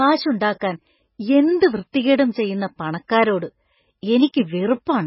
കാശുണ്ടാക്കാൻ എന്ത് വൃത്തികേടും ചെയ്യുന്ന പണക്കാരോട് എനിക്ക് വെറുപ്പാണ്.